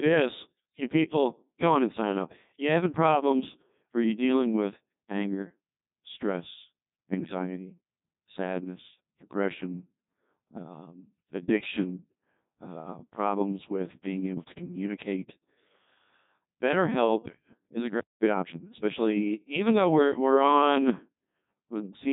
it is. You people, go on and sign up. You having problems, or you dealing with anger, stress, anxiety, sadness, depression, um, addiction, uh, problems with being able to communicate BetterHelp is a great option, especially even though we're we're on what